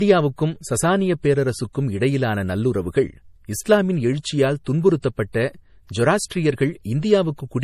இந்தியாவுக்கும் சசானியப் பேரரசுக்கும் இடையிலான நல்லுறவுகள் இஸ்லாமின் எழுச்சியால் துன்புறுத்தப்பட்ட ஜொராஸ்ட்ரியர்கள் இந்தியாவுக்குக்